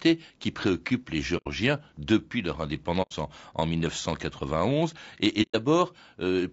qui préoccupent les Géorgiens depuis leur indépendance en, 1991. Et, d'abord, euh,